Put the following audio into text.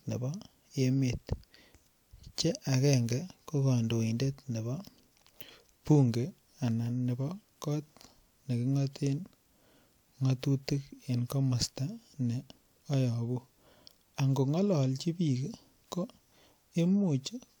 nebo emet che agenge ko kondoindet nebo bunge anan nebo kot nekingoten ngatutik en komosto ne oyobu angongoloji bik ii ko imuch